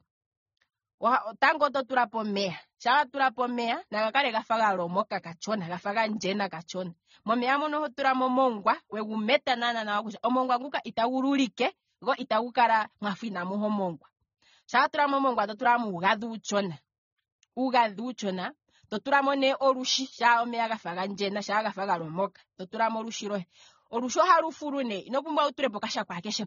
tango oto tulapo omeya, taga kala gafa ga lomoka katshona gafa gandjena katshona, to tulamo omongwa wegu meta naana nawa kutya omongwa nguka itagu lulike go itagu mwafa inamu ha omongwa, sha wa tulamo omongwa to tulamo uugadhi uutshona. uugadhu uutshona, totu lamo ne olushi omeya sha gafa gandjena, sha gafa galomoka to tulamo olushi lohe, olushi ohalu fulu ne, ino pumbwa wu tulepo okashako akeshe